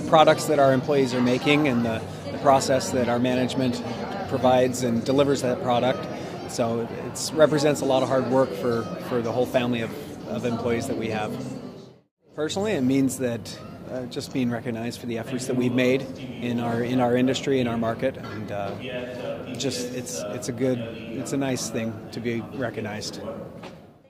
products that our employees are making and the, the process that our management provides and delivers that product. So it represents a lot of hard work for, for the whole family of, of employees that we have. Personally, it means that uh, just being recognized for the efforts that we've made in our in our industry in our market and uh, just it's it's a good it's a nice thing to be recognized